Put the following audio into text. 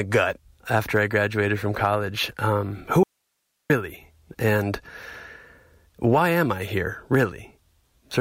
the gut after I graduated from college. Um, who really? And why am I here, really? Sort